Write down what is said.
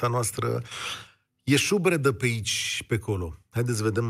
noastră e șubredă pe aici și pe acolo. Haideți să vedem